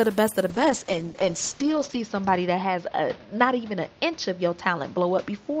of the best of the best and and still see somebody that has a, not even an inch of your talent blow up before